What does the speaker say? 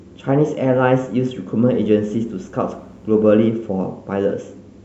Chinese Airlines use recruitment agencies to scout globally for pilots